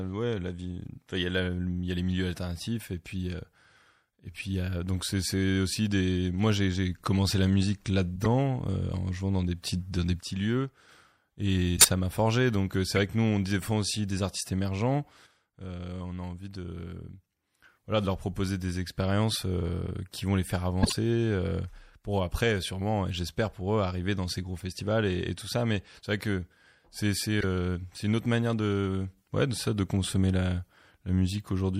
ouais, la vie. il y, a les milieux alternatifs, et puis. et puis, donc, c'est aussi des. Moi, j'ai commencé la musique là-dedans, en jouant dans des, petits, dans des petits lieux et ça m'a forgé. Donc c'est vrai que nous on défend aussi des artistes émergents euh, on a envie de, voilà, de leur proposer des expériences euh, qui vont les faire avancer. Euh, pour après, sûrement, j'espère pour eux, arriver dans ces gros festivals et, tout ça. Mais c'est vrai que c'est une autre manière de, ouais, de, ça, de consommer la, la musique aujourd'hui.